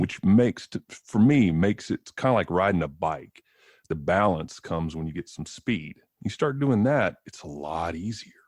which makes for me makes it kind of like riding a bike. The balance comes when you get some speed. You start doing that, it's a lot easier.